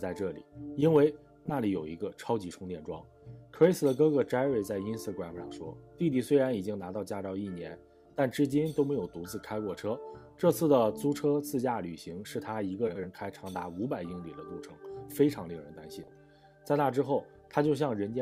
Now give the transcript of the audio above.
在这里，因为。那里有一个超级充电桩。Chris 的哥哥 Jerry 在 Instagram 上说：“弟弟虽然已经拿到驾照一年，但至今都没有独自开过车。这次的租车自驾旅行是他一个人开长达五百英里的路程，非常令人担心。”在那之后，他就像人间